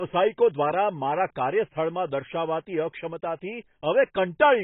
વ્યાવસાયિકો દ્વારા મારા કાર્યસ્થળમાં દર્શાવાતી અક્ષમતાથી હવે કંટાળી